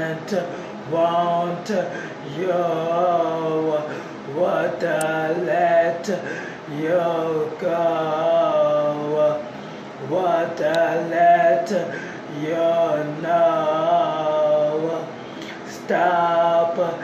want you what a let what يركع you know. Stop